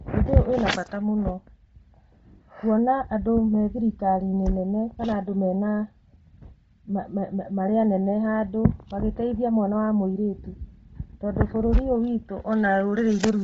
Ũndũ ũyũ wĩna bata mũno kwona andũ marĩ thirikari-inĩ nene kana andũ mena, marĩ anene handũ magĩteithia mwana wa mũirĩtu, tondũ bũrũri ũyũ witũ kana rũrĩrĩ-inĩ rũrũ